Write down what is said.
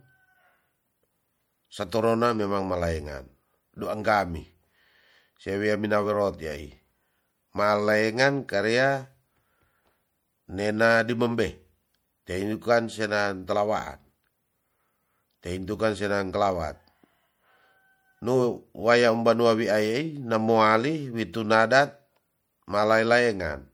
satorona memang malaengan duang kami sia wia mina warat yaai malengan karia nena dimembe tentu kan senan talawaan teintu kan senan kalawat nu wayam banua wi ayaai namoali ni nitu nadat ma lae laenga